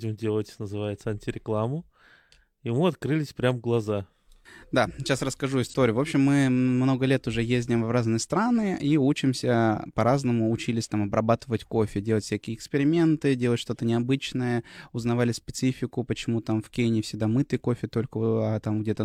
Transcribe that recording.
делать, называется, антирекламу. Ему открылись прям глаза. Да, сейчас расскажу историю. В общем, мы много лет уже ездим в разные страны и учимся по-разному. Учились там обрабатывать кофе, делать всякие эксперименты, делать что-то необычное, узнавали специфику, почему там в Кении всегда мытый кофе только, а там где-то